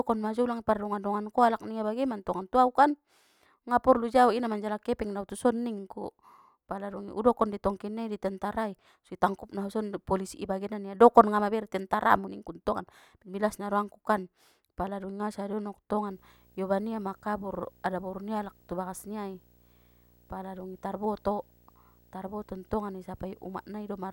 udokon ma jo ulang i pardongan-donganko alak ningia bagen mantongan tu au kan, ngaporlu jau i na manjalaki epeng do au tuson ningku, pala dungi udokon dei tongkinnai di tentarai so i tangkup na ho ison dot polisi i bagenan ningia dokon nga mabiar itentaramu ningku ntongan milasna roangku kan pala dungi nga sadia onok tongan ioban ia ma kabur adaboru ni alak tu bagas niai, pala dung tarboto tarboto ntongan isapai umak nai umak nai doma